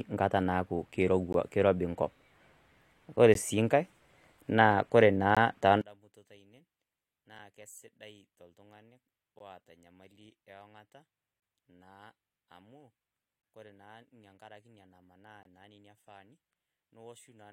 enkara nairobi enkop ore si nkae ma ore tondamunot ainei na kesidai toltunganiloota emoyian osero koree na renkaraki nona faani, neaku